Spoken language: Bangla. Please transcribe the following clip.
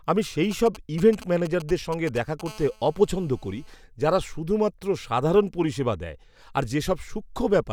আমি সেইসব ইভেন্ট ম্যানেজারদের সঙ্গে দেখা করতে অপছন্দ করি যারা শুধুমাত্র সাধারণ পরিষেবা দেয় আর যে সব সূক্ষ্ম ব্যাপার